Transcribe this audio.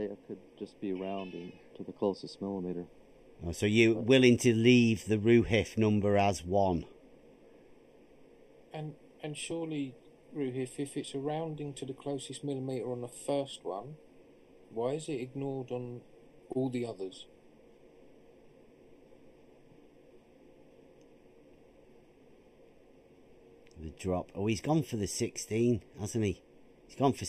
I could just be rounding to the closest millimeter. Oh, so you willing to leave the Roohif number as one? And and surely, Roohif, if it's a rounding to the closest millimeter on the first one, why is it ignored on all the others? The drop. Oh, he's gone for the 16, hasn't he? He's gone for